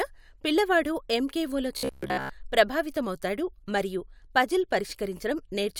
పిల్లవాడు ఎంకెఒ లచే కూడా ప్రభావితమవుతాడు మరియు పజిల్ పరిష్కరించడం